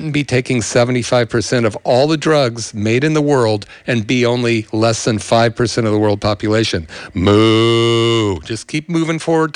be taking 75% of all the drugs made in the world and be only less than 5% of the world population. Moo. Just keep moving forward